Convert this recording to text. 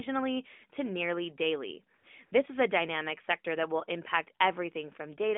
occasionally to nearly daily. This is a dynamic sector that will impact everything from data